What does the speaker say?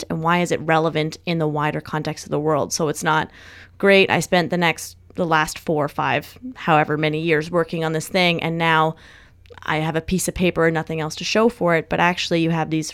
and why is it relevant in the wider context of the world so it's not great i spent the next the last four or five however many years working on this thing and now I have a piece of paper and nothing else to show for it, but actually you have these